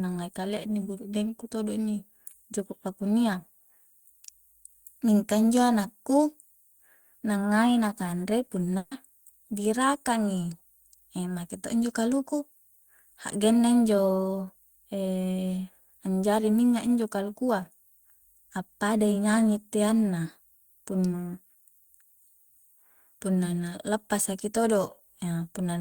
na ngai kalia inni burukneng ku todo inni juku' pakunia mingka injo anakku na ngai na kanre punna di rakangi make to injo kaluku hakgenna injo anjari minnya injo kalukua appada nyanyi itteang na, punna-punna na lappasa ki todo iya punna